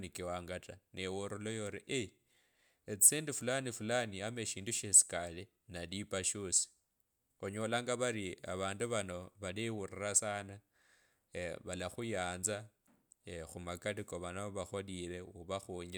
sivalafanikiwanga ta, nawe ovulayi ori etsisendi fulani fulani ama eshindu shisikale nalipa shosi onyolanga varii avundu vano valeurira valakhuyanza khumakali kavo novakholile uvakhonyire